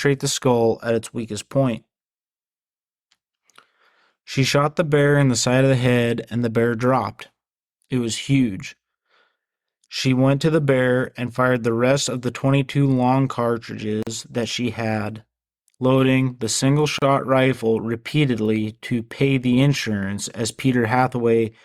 the skull at its weakest point. She shot the bear in the side of the head, and the bear dropped. It was huge. She went to the bear and fired the rest of the 22 long cartridges that she had, loading the single shot rifle repeatedly to pay the insurance, as Peter Hathaway